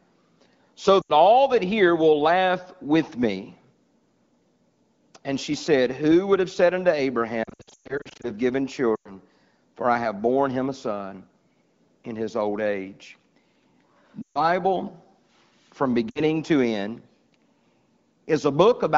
so all that hear will laugh with me. And she said, Who would have said unto Abraham that Sarah should have given children? for I have borne him a son in his old age. The Bible, from beginning to end, is a book about